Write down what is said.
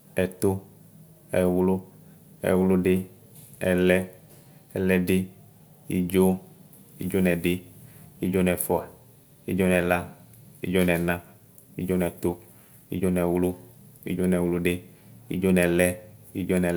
ɛtʋ ɛwlʋ ɛlʋ ɛwlʋdi ɛlɛ ɛlɛdi idzo idzo nɛde idzo nɛƒʋa ɛdzo nɛla idzo nɛna idzo nɛtʋ idzo nɛwlʋ idzo nɛwlʋdi idzo nɛlɛ idzo